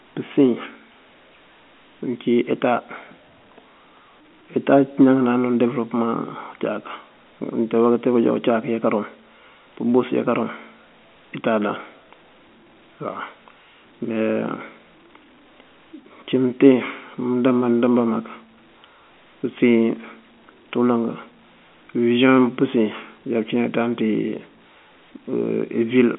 Pësiyën uncí eta, eta kañanká nandun debëlopëmaŋ uncáak. Mënteebá këntee banjá uncáak ayá kurum, pëmbos ayá karum, eta ndan waw. Me uncí mënteen mëndëmban mëndëmban mak pësiyën doolank urësáas pësiyën ajá pënţañ dí wil